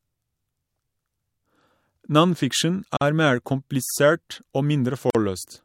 "Non-Fiction" er mer komplisert og mindre forløst.